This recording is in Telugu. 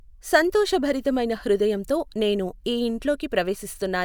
సంతోషభరితమైన హృదయంతో నేను ఈ ఇంట్లోకి ప్రవేశిస్తున్నాను.